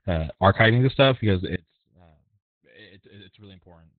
uh, archiving this stuff because it's